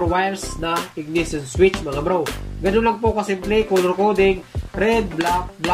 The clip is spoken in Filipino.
wires na ignition switch mga bro. Ganun lang po kasimple, color coding, red, black, black,